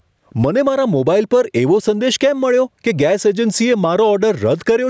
મને મારા મોબાઈલ પર એવો સંદેશ કેમ મળ્યો કે ગેસ એજન્સીએ મારો ઓર્ડર રદ કર્યો